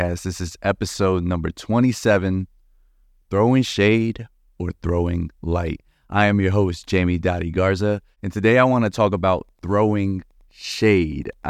This is episode number 27 Throwing Shade or Throwing Light. I am your host, Jamie Dottie Garza, and today I want to talk about throwing shade.